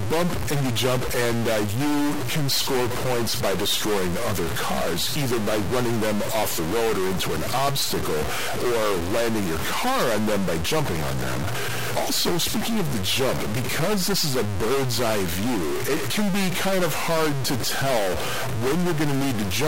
bump and you jump, and uh, you can score points by destroying other cars, either by running them off the road or into an obstacle, or landing your car on them by jumping on them. Also, speaking of the jump, because this is a bird's eye view, it can be kind of hard to tell when you're going to need to jump